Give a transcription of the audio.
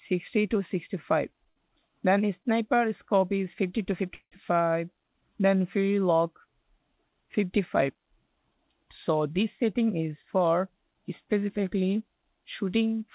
60 to 65. Then sniper scope is 50 to 55. Then free lock 55. So this setting is for specifically shooting